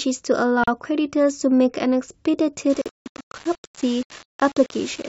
is to allow creditors to make an expedited application